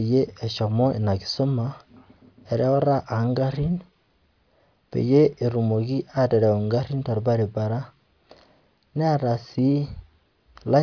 peyie eshomo ina kisuma, erewata oo ngarin peyie etumoki aatereu ingaari tolbaribara, neata sii